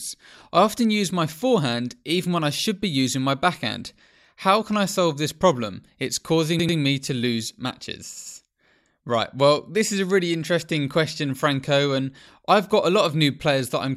I often use my forehand even when I should be using my backhand. How can I solve this problem? It's causing me to lose matches. Right, well, this is a really interesting question, Franco, and I've got a lot of new players that I'm